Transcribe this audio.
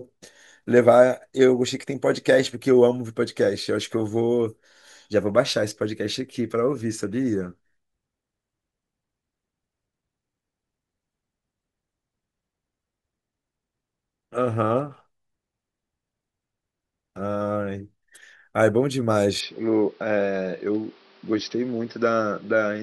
levar. Eu gostei que tem podcast, porque eu amo ouvir podcast. Eu acho que eu vou. Já vou baixar esse podcast aqui para ouvir, sabia? Aham. Ai. Ai, bom demais, Lu. É, eu gostei muito da, da